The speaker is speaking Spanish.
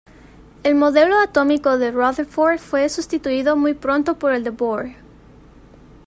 El modelo atómico de "Rutherford" fue sustituido muy pronto por el de Bohr.